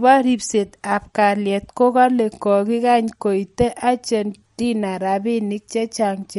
ripset ap kaliet kokale kikokany koetee Argentina rabinik chechang